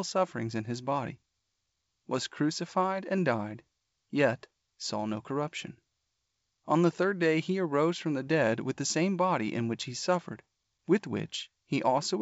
sufferings in his body, was crucified and died, yet saw no corruption. On the third day he arose from the dead with the same body in which he suffered, with which he also